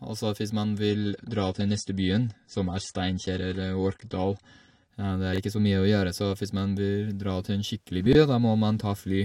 Og så hvis man vil dra til neste byen, som er Steinkjer eller Orkdal, ja, det er ikke så mye å gjøre, så hvis man vil dra til en skikkelig by, da må man ta fly.